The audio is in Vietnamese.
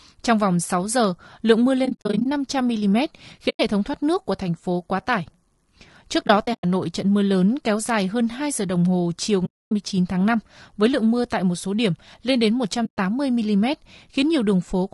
Trong vòng 6 giờ, lượng mưa lên tới 500 mm khiến hệ thống thoát nước của thành phố quá tải. Trước đó tại Hà Nội, trận mưa lớn kéo dài hơn 2 giờ đồng hồ chiều 29 tháng 5 với lượng mưa tại một số điểm lên đến 180 mm khiến nhiều đường phố của